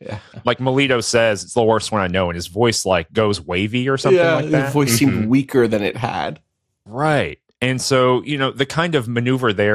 Yeah. Like Melito says, it's the worst one I know, and his voice like goes wavy or something yeah, like that. His voice mm-hmm. seemed weaker than it had. Right. And so, you know, the kind of maneuver there